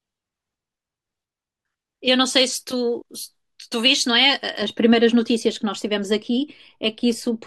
eu não sei se tu, se tu viste, não é? As primeiras notícias que nós tivemos aqui é que isso